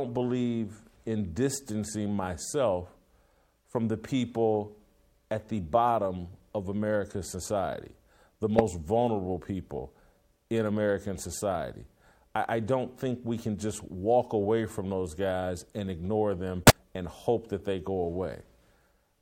believe in distancing myself from the people at the bottom of American society, the most vulnerable people in American society. I, I don't think we can just walk away from those guys and ignore them and hope that they go away.